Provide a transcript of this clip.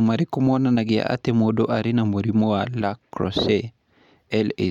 marĩkũ monanagia atĩ mũndũ arĩ na mũrimũ wa La Crosse (LAC)?